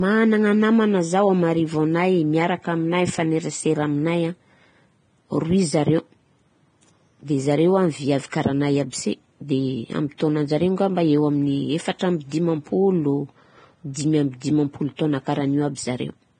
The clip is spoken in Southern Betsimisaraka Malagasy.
Managna namagna zaho amarivô anahy, miaraka aminay, mifanerasera aminahy an, roy zareo de zareo an viavy karah anah aby se de ami taonanjareo angamba eo amin'ny efatra amin'ny dimampolo, dimy amy dimampolo karan'io aby zareo.